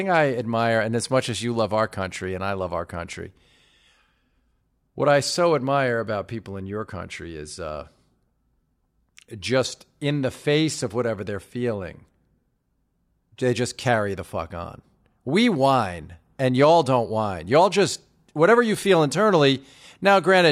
I admire, and as much as you love our country and I love our country, what I so admire about people in your country is uh, just in the face of whatever they're feeling, they just carry the fuck on. We whine and y'all don't whine. Y'all just, whatever you feel internally, now granted,